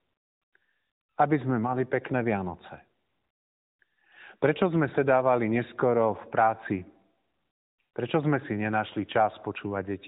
Aby sme mali pekné Vianoce. Prečo sme sedávali neskoro v práci? Prečo sme si nenašli čas počúvať deti?